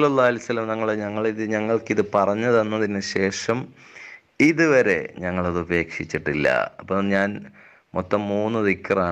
സല്ലാ അലിസ്ലം ഞങ്ങൾ ഞങ്ങളിത് ഞങ്ങൾക്കിത് പറഞ്ഞു തന്നതിന് ശേഷം ഇതുവരെ ഞങ്ങളത് ഉപേക്ഷിച്ചിട്ടില്ല അപ്പം ഞാൻ മൊത്തം മൂന്ന് ദിക്കറാണ്